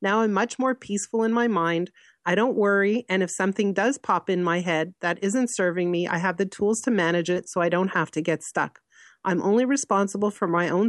Now I'm much more peaceful in my mind. I don't worry, and if something does pop in my head that isn't serving me, I have the tools to manage it so I don't have to get stuck. I'm only responsible for my own